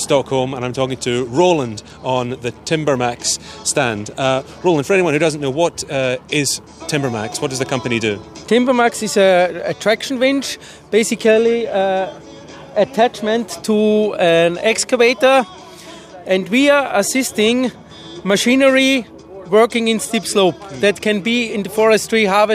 Stockholm and I'm talking to Roland on the Timbermax stand. Uh, Roland, for anyone who doesn't know, what uh, is Timbermax? What does the company do? Timbermax is a, a traction winch, basically uh, attachment to an excavator and we are assisting machinery working in steep slope mm. that can be in the forestry